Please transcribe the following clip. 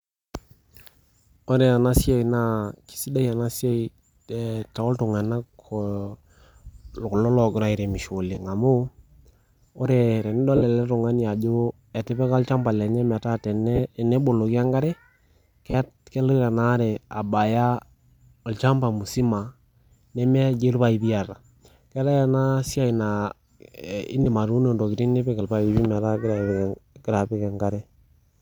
Ore ena siaai naa sidai ena siaai tooltungana, kulo Ogira airemisho oleng amuu, ore tenidol ele tungani ajo etipika olshamba lenye meetaa teneboloki enkare ketumoki abaya olshamba mzima neme eji irpaepi eeeta , keetae ena siaai naa idim atuuno ntokitin nipik irpaepi metaa kegira apik enkare,